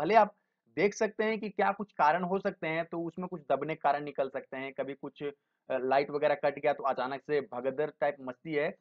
भले आप देख सकते हैं कि क्या कुछ कारण हो सकते हैं तो उसमें कुछ दबने कारण निकल सकते हैं कभी कुछ लाइट वगैरह कट गया तो अचानक से भगदर टाइप मस्ती है